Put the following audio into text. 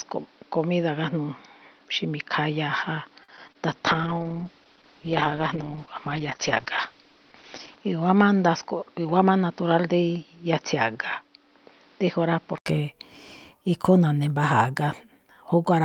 comida gájnuu, xí mi̱khaa yaja, ndathawuun yaja gájnuu ga̱jma̱á yatsi̱i a̱ga. I̱wa̱á má ndasko̱ꞌ, i̱wa̱á má natural díí yatsi̱i a̱ga. Díjun rá, porque ikhúún na̱ne̱mbaja̱a̱ a̱ga,